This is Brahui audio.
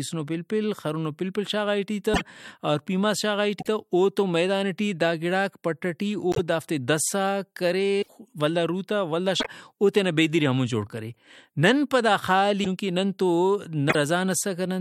خیسُنو پلپل خرنو پلپل شاغا ایٹی تہ اور پیماز شاغا ایٹی تہ اوتو میدان ٹی داگڑاک پٹ ئٹی او دافتےدھسا کرے ولدا رُوتا ولدا اوتینا بے دیرے ہمون جوڑ کرے نن پدا خالی چونکہ ننتو نہ رزان اسکہ